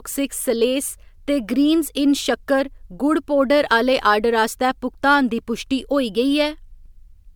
Toxic सलेस ते ग्रीन्ज इन शक्कर, गुड़ पौडर आह्‌‌‌ले आर्डर आस्तै भुगतान दी पुश्टि होई गेई ऐ ?